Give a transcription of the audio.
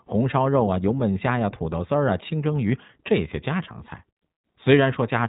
红烧肉啊、油焖虾呀、土豆丝儿啊、清蒸鱼这些家常菜。虽然说家